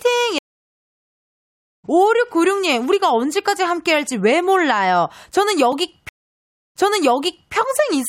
화이팅이라고 5696님 우리가 언제까지 함께할지 왜 몰라요. 저는 여기 평생